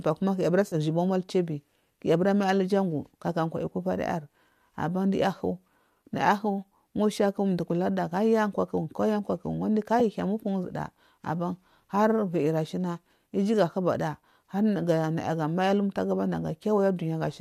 abura sana shuba mol kuya bura mal alujanpu kaka kwal kuvadayar abanduya huw nay hu mdugu ularda mushadi mduk wanda aya kwaku ah kal hiyam uzuda aban har viyiri shina ijuga hubada nayagamai abumtagu bandam ga kiwaye dunya gasuwa